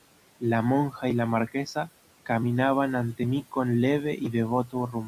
la monja y la Marquesa caminaban ante mí con leve y devoto